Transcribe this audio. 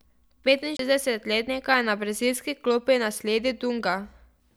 Petinšestdesetletnika je na brazilski klopi nasledil Dunga.